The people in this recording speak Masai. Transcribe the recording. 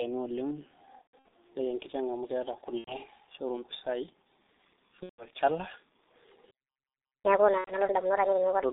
oleng sidai enkiteng amu keeta kule neishoru olchala neeku inatoki nalotu indamunot